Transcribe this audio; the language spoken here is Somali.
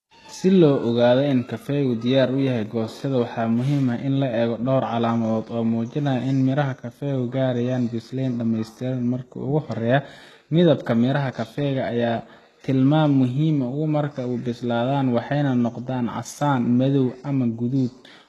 si loo ogaado in kafeegu diyaar u yahay goosashada waxaa muhiim ah in la eego dhowr calaamadood oo muujinaya in miro kafeega ay gaarayaan biseyl dhamaystiran marka ugu horreysa midabka miraha kafeega ayaa tilmaam muhiim ah marka ay bislaadaan waxay noqdaan casaan madow ama guduud